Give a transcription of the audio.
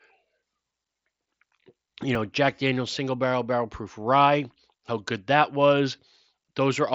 You know, Jack Daniel's single barrel barrel proof rye, how good that was. Those are